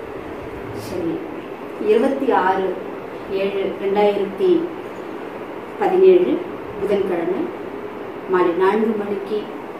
சரி இருபத்தி ஆறு ஏழு ரெண்டாயிரத்தி பதினேழு புதன்கிழமை மாலை நான்கு மணிக்கு